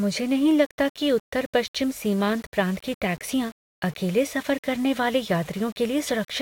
मुझे नहीं लगता कि उत्तर पश्चिम सीमांत प्रांत की टैक्सियाँ अकेले सफर करने वाले यात्रियों के लिए सुरक्षित